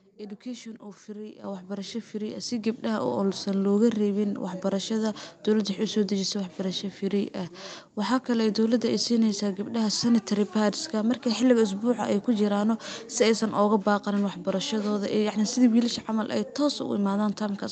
education oo free ah wax barasha oo free ah ,si gabdhaha oo mase looga reebi wax barashada dawladda waxey sioo dajisay wax bartasha free ah. Waxaa kale ay dawladda sineysaa gabdhaha, sanitary pads ka marka xilliga isbuuca ay kujiraano si ay uga baaqanin ay sidi wiilasha camal ay toos ugu imadaan term kaas